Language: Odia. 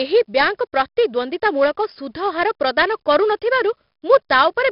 ଏହି ବ୍ୟାଙ୍କ ପ୍ରତିଦ୍ୱନ୍ଦ୍ୱିତାମୂଳକ ସୁଧ ହାର ପ୍ରଦାନ କରୁନଥିବାରୁ ମୁଁ ତା' ଉପରେ